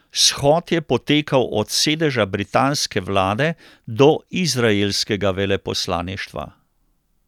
Shod je potekal od sedeža britanske vlade do izraelskega veleposlaništva.